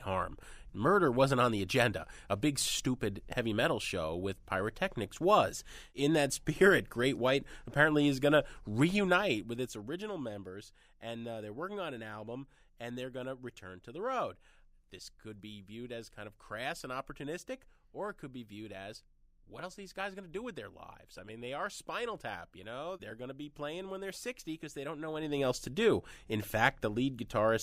harm. Murder wasn't on the agenda. A big, stupid heavy metal show with pyrotechnics was. In that spirit, Great White apparently is going to reunite with its original members, and uh, they're working on an album, and they're going to return to the road. This could be viewed as kind of crass and opportunistic, or it could be viewed as what else are these guys going to do with their lives? I mean, they are Spinal Tap, you know? They're going to be playing when they're 60 because they don't know anything else to do. In fact, the lead guitarist